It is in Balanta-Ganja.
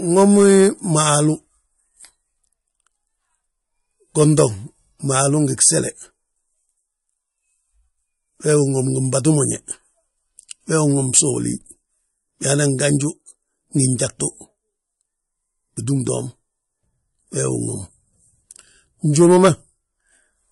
nwomi maalu gontoŋ, maalu ngi gsele wee wi nwomu ngi mbatu moñe, wee nwom bso uléey. Biyaanan nganju, ngi gjagtu, bitúm toom wee wi nwomu. Njuuma ma,